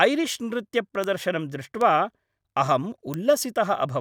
Irish नृत्यप्रदर्शनं दृष्ट्वा अहम् उल्लसितः अभवम्।